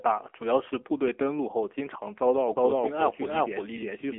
大主要是部队登陆后经常遭到国军暗火力点袭击